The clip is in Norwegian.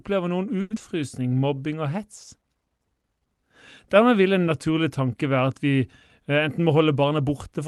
opplever noen utfrysning, mobbing og hets. Dermed vil en naturlig tanke være at vi eh, enten må holde barna borte